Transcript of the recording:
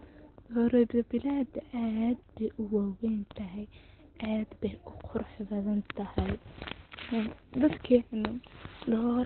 doro bilada aad bay uwaweyntahay, aad bay uqurax badanyahay dadkena doroda